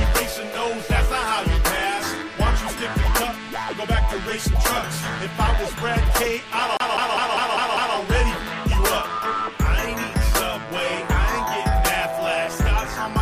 racer knows that's not how you pass. Why don't you stick to cup? Go back to racing trucks. If I was Brad K, I'd already you up. I ain't eating Subway. I ain't getting that flash. Scotts on my